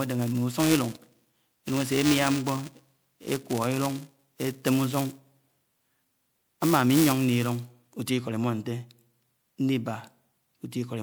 adéhé mme usún ilúng enún esémia nkpo ekuok ilung etem usún ámá ámi ṇyón ṇli ilúng útu ikọd imonte nliba ke utu ikod